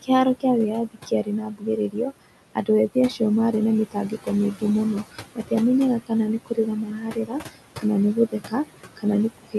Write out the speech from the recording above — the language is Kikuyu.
kĩharo kĩa wĩyathi kĩarĩ na mbugĩrĩrio, andũ ethĩ acio maarĩ na mĩtangĩko mĩingĩ mũno, matiamenyaga kana nĩ kũrĩra maraarĩra, kana nĩ gũtheka, kana nĩ kũhĩmbĩria''.